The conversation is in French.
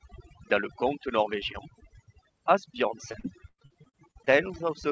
Dans le conte norvégien (Asbjœrnsen, _Tales of the